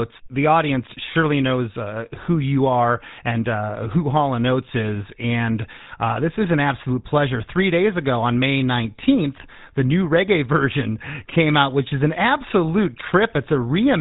The audience surely knows uh, who you are and uh, who Hall and Oates is. And uh, this is an absolute pleasure. Three days ago on May 19th, the new reggae version came out, which is an absolute trip. It's a